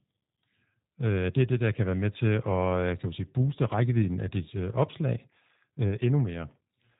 Øh, det er det, der kan være med til at øh, kan man sige, booste rækkevidden af dit øh, opslag øh, endnu mere.